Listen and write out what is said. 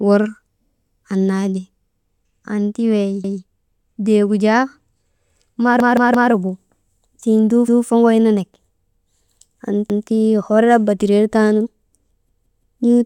wor annaa ti. Anti wey deegu jaa mar gu tii nduu foŋoy nenek antii hor raba tirer taanu n̰uu